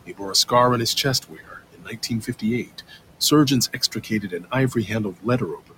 He bore a scar on his chest where, in 1958, surgeons extricated an ivory handled letter opener